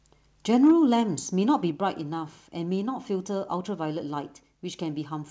general lamps may not be bright enough and may not filter ultraviolet light which can be harmful